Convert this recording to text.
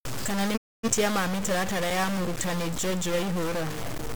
Kana nĩ mahĩtia ma mĩtaratara ya murutani George waihura.